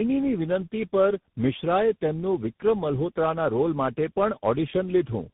શાઈનીની વિનંતી પર, મિશ્રાએ તેમનું વિક્રમ મલ્હોત્રાના રોલ માટે પણ ઓડિશન લીધું.